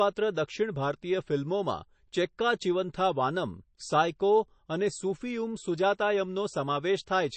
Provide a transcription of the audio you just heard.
દક્ષિણ ભારતીય ફિલ્મોમાં ચેક્કા ચિવંથા વાનમ, સાયકો અને સુફીયુમ સુજાતાયમનો સમાવેશ થાય